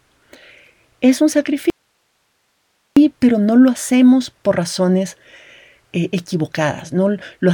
¿Es un sacrificio? sí, pero no lo hacemos por razones eh, equivocadas, no lo